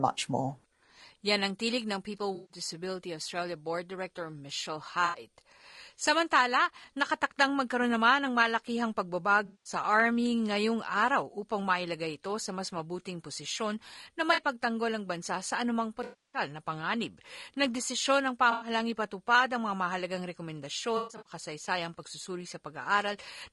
much more. Yan ang tilig ng People Disability Australia Board Director Michelle Hyde. Samantala, nakatakdang magkaroon naman ng malakihang pagbabago sa Army ngayong araw upang mailagay ito sa mas mabuting posisyon na may pagtanggol ang bansa sa anumang potensyal na panganib. Nagdesisyon ang pamahalang ipatupad ang mga mahalagang rekomendasyon sa makasaysayang pagsusuri sa pag-aaral